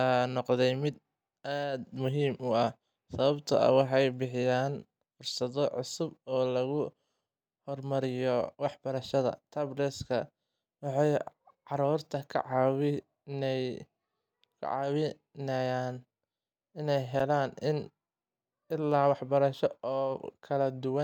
noqday mid aad muhiim u ah, sababtoo ah waxay bixiyaan fursado cusub oo lagu horumariyo waxbarashada. Tablets-ka waxay carruurta ka caawiyaan inay helaan ilo waxbarasho oo kala duwan,